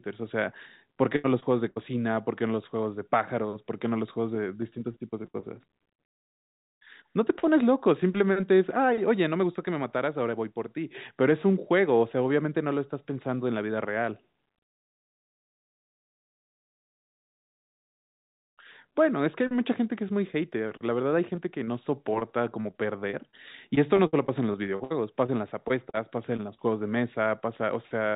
shooters? O sea, ¿por qué no los juegos de cocina? ¿Por qué no los juegos de pájaros? ¿Por qué no los juegos de distintos tipos de cosas? No te pones loco, simplemente es, ay, oye, no me gustó que me mataras, ahora voy por ti, pero es un juego, o sea, obviamente no lo estás pensando en la vida real. Bueno, es que hay mucha gente que es muy hater. La verdad, hay gente que no soporta como perder. Y esto no solo pasa en los videojuegos, pasa en las apuestas, pasa en los juegos de mesa, pasa, o sea,